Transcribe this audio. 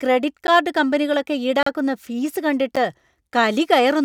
Credit card കമ്പനികളൊക്കെ ഈടാക്കുന്ന fees കണ്ടിട്ട് കലി കയറുന്നു.